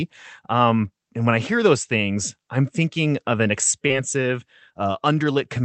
Um, and when I hear those things, I'm thinking of an expansive, uh, underlit